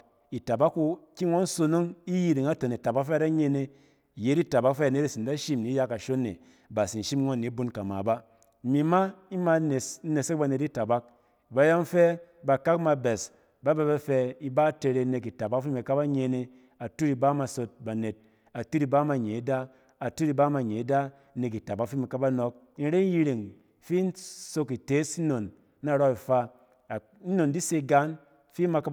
Nek itabak wu ki ngↄn sonong iyiring naton itabak fɛ ada nye ne iyet tabak fɛ anet e tsin da shim ni ya kashon ne, ba a tsin shim ngↄn ni bun kama ba. Imi ma ima nes nesek banet itabak bayↄng fɛ ba kak ma bɛs ba bɛ ba fɛ iba tere nek itabak fi imi ka ban ye ne atut iba ma sot banet. Atut iba ma nye ida, atut iba ma nye ida nek itabak fi imi kaba nↄↄk in ren yiring fi in sok itees inon narↄ ifaa, a inon di se gaan fi imi